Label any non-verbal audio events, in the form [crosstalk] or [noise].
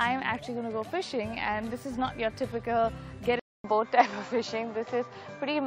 I'm actually going to go fishing and this is not your typical get in the boat [laughs] type of fishing. This is pretty